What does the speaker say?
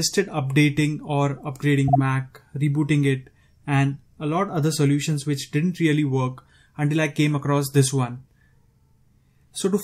suggested updating or upgrading Mac, rebooting it, and a lot other solutions which didn't really work until I came across this one. So to